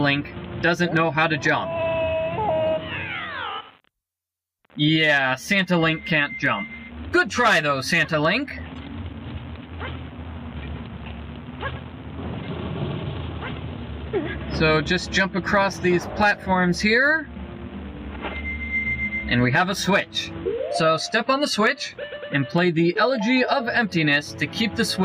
Link doesn't know how to jump. Yeah, Santa Link can't jump. Good try though, Santa Link. So just jump across these platforms here. And we have a switch. So step on the switch and play the Elegy of Emptiness to keep the